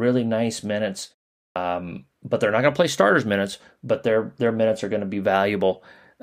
really nice minutes. Um, but they're not going to play starters minutes, but their their minutes are going to be valuable